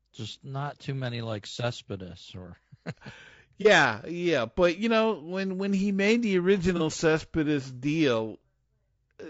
Just not too many like Cespedes or. yeah, yeah, but you know when when he made the original Cespedes deal, uh,